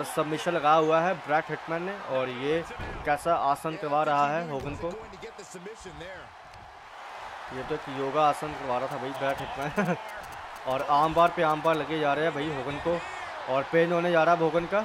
submission लगा हुआ है ब्रैट हिटमैन ने और ये कैसा आसन करवा रहा है होगन को ये तो एक योगा आसन करवा रहा था भाई ब्रैट हिटमैन और आम बार पे आम बार लगे जा रहे हैं भाई होगन को और पेन होने जा रहा है भोगन का